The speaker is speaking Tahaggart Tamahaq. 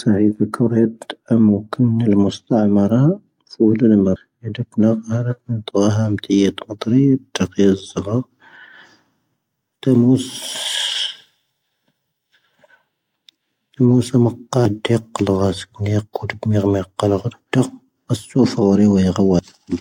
ⵀⵉⵇ ⵇⴰⵔⴰⵜ ⴰⵎⵎⵓⵏ ⵇⴰⵔⴰⵜ ⵎⵓⵙⴰⵀⵉⵏ ⴷⴰ ⵔⴰⵜ ⵙⵓⵀⵉⵍ ⵍⴰⵜⵉⴼ ⵀⵉⵣ ⵜⴰⵇⵉⵢⴰⵣ ⵣⴰⵔⴰⵜ ⵜⵉⵍ ⵎⵓⵙ ⵎⵓⵙⴰ ⵎⴰⵇⵇⴰⵍⵉ ⵀⴰⵜⵜⵉ ⵎⴰⵇⵇⴰⵍⵉ